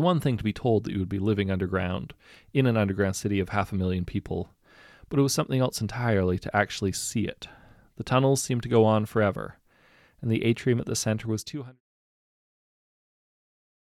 one thing to be told that you would be living underground in an underground city of half a million people, but it was something else entirely to actually see it. The tunnels seemed to go on forever, and the atrium at the center was 200 meters high and 60 meters in diameter.